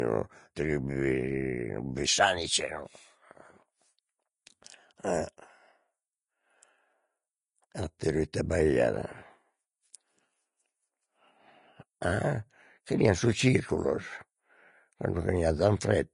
non bi fit s'anice no e atteru ite b'aiat a che 'enian sos circulos, tando che 'eniat Zanfretta,